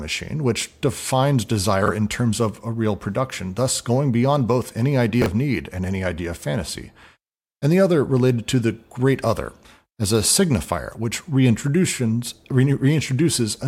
machine, which defines desire in terms of a real production, thus going beyond both any idea of need and any idea of fantasy, and the other related to the great other as a signifier, which reintroduces, reintroduces a